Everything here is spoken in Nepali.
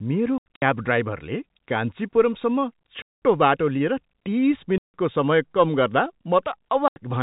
मेरो क्याब ड्राइभरले काञ्चिपुरमसम्म छोटो बाटो लिएर तिस मिनेटको समय कम गर्दा म त अवाक